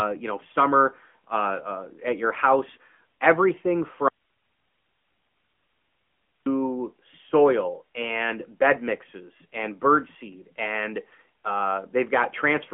you know, summer uh, uh, at your house. Everything from to soil and bed mixes and bird seed and uh, they've got transfer